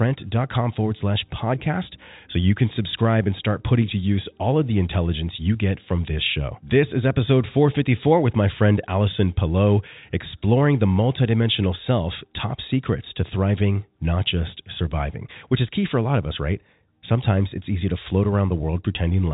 joshtrent.com forward slash podcast so you can subscribe and start putting to use all of the intelligence you get from this show. This is episode 454 with my friend Allison Pillow, exploring the multidimensional self, top secrets to thriving, not just surviving, which is key for a lot of us us, right? Sometimes it's easy to float around the world pretending